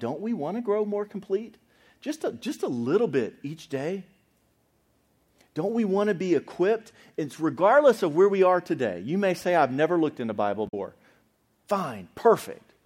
don't we want to grow more complete? Just a, just a little bit each day. Don't we want to be equipped? It's regardless of where we are today. You may say, I've never looked in the Bible before. Fine, perfect.